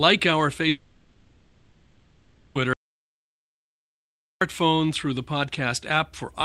like our Facebook Twitter, smartphone through the podcast app for